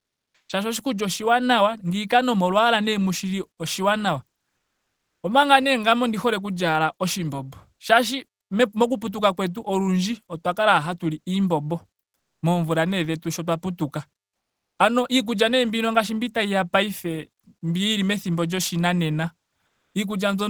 shaashi oshikulya oshaanawa. ngiika nomolwaala nee mo shili. oshiwanawa. Omanga nee ngame odhi hole ashike okulya oshimbombo. Shaashi mepu moku putuka kwetu olundji. otwa kala ashike hatuli iimbombo moomvula dhe dhetu sho twa putuka. Ano iikulya nee mbi ngaashi mbi tayiya paife. mbi yili methimbo lyoshinanena. iikulya